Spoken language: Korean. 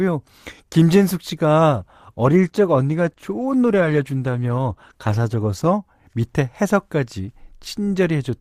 김진숙 씨가 어릴 적 언니가 좋은 노래 알려준다며 가사 적어서 밑에 해석까지 친절히 해줬던